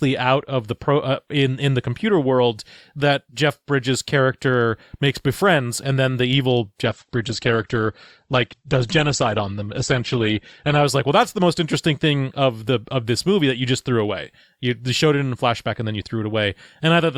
out of the pro uh, in in the computer world that jeff bridges character makes befriends and then the evil jeff bridges character like does genocide on them essentially and i was like well that's the most interesting thing of the of this movie that you just threw away you showed it in a flashback and then you threw it away and i thought the